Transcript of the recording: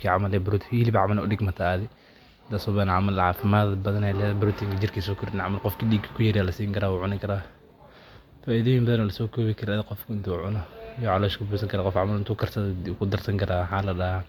camal udigmata protein sidhe xilibka camal aya udigmata adho, cafimad badan ayay ledehe, protein jirkisa kujiriin ama sidhw camal gofka diiga kuyar aya lasini karaa, wucunikara, faidoyin badan oo lakosobikarin aya gofka marku cuno u calosha kabuhsanikaraa, intu karsado ayu biya kudarsani karaa, waxa ladaxa